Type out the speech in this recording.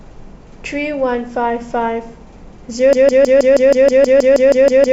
three one five five zero